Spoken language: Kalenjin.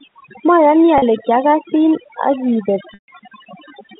mayani ale kiakasin aki beto